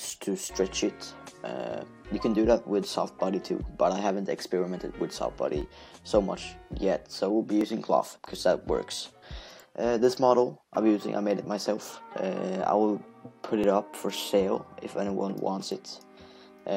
to stretch it. Uh, you can do that with soft body too, but I haven't experimented with soft body so much yet, so we'll be using cloth because that works. this model I'm using, I made it myself. I will put it up for sale if anyone wants it.